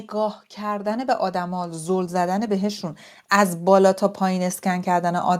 نگاه کردن به آدما زل زدن بهشون از بالا تا پایین اسکن کردن آدما